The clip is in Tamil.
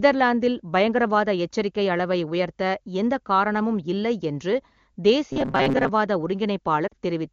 நெதர்லாந்தில் பயங்கரவாத எச்சரிக்கை அளவை உயர்த்த எந்த காரணமும் இல்லை என்று தேசிய பயங்கரவாத ஒருங்கிணைப்பாளர்